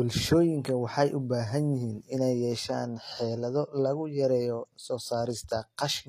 Bulshooyinka waxay u baahan yihiin inay yeeshaan xeelado lagu yareeyo soo saarista qashinka.